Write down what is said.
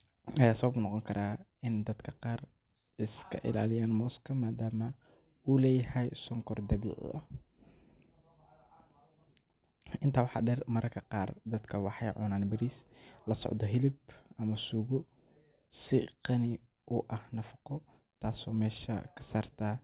ayaa sabab u noqon kara in dadka qaar iska ilaaliyaan mooska maadaama uu leeyahay sonkor dabiici ah. Intaa waxaa dheer, mararka qaar dadka waxay cunaan bariis la socda hilib ama suugo si qani ku ah nafaqo, taasoo meesha ka saarta